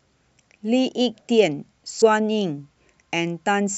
Lee Ek Tieng Guaning and Tan